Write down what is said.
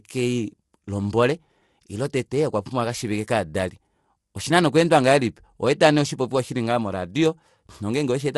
ekelilombole ile tete okwapumbwa akashiivike kaadali oshina nee okweendwa ngahelipi oweeta nee oshipopiwa shilingaha mo radio nongenge owesheetamo